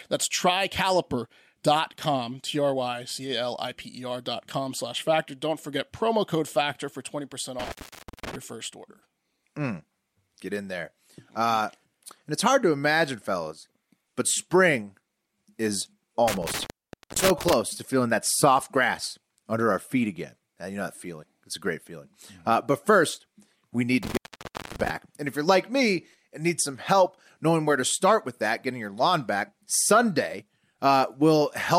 That's trycaliper.com, T-R-Y-C-A-L-I-P-E-R dot com slash FACTOR. Don't forget promo code FACTOR for 20% your first order. Mm, get in there. Uh, and it's hard to imagine, fellas, but spring is almost close to feeling that soft grass under our feet again. Now, you know that feeling. It's a great feeling. Mm-hmm. Uh, but first, we need back. And if you're like me and need some help knowing where to start with that, getting your lawn back, Sunday uh, will help